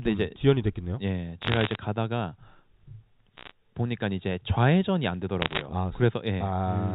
근데 이제 지연이 됐겠네요. 예, 제가 이제 가다가 보니까 이제 좌회전이 안 되더라고요. 아, 그래서 예, 아.